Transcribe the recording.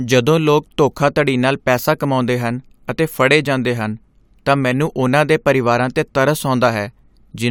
ਜਦੋਂ ਲੋਕ ਧੋਖਾਧੜੀ ਨਾਲ ਪੈਸਾ ਕਮਾਉਂਦੇ ਹਨ ਅਤੇ ਫੜੇ ਜਾਂਦੇ ਹਨ, ਤਾਂ ਮੈਨੂੰ ਉਨ੍ਹਾਂ ਦੇ ਪਰਿਵਾਰਾਂ 'ਤੇ ਤਰਸ ਆਉਂਦਾ ਹੈ ਜਿਨ੍ਹਾਂ